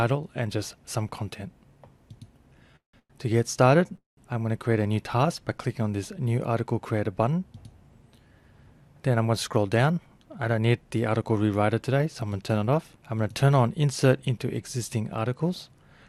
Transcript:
title and just some content. To get started, I'm going to create a new task by clicking on this new article creator button then I'm going to scroll down. I don't need the article rewriter today, so I'm going to turn it off. I'm going to turn on insert into existing articles.